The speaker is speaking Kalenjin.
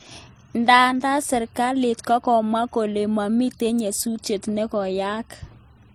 Ndadan serkalit kokomwa kole mamiten nyatusiet nikoyaaak